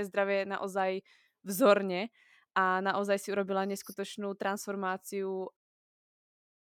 zdravie naozaj vzorne a naozaj si urobila neskutočnú transformáciu a ten, ten